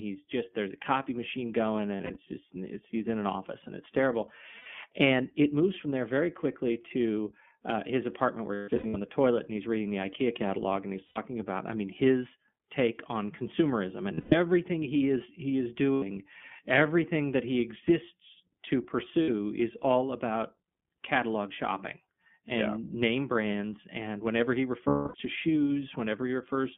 he's just there's a copy machine going, and it's just it's, he's in an office, and it's terrible. And it moves from there very quickly to uh, his apartment where he's sitting on the toilet and he's reading the IKEA catalog, and he's talking about, I mean, his take on consumerism and everything he is he is doing, everything that he exists to pursue is all about catalog shopping and yeah. name brands. And whenever he refers to shoes, whenever he refers